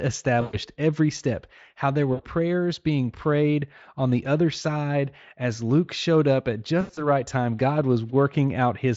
established every step, how there were prayers being prayed on the other side. As Luke showed up at just the right time, God was working out his